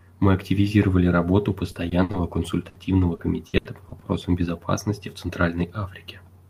Мы активизировали работу Постоянного консультативного комитета по вопросам безопасности в Центральной Африке.